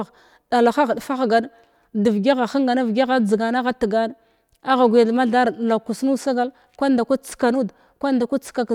ɗalahah faggan dar gyaha həng vəɗah jzgan agha tgan agha gwəya mathar lugkis nuda sagal kwan dakwəy tska nuda, kwan ndakəy tska ka